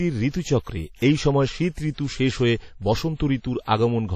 ঋতুচক্রে এই সময় শীতঋতু শেষ হয়ে বসন্ত ঋতুর আগমন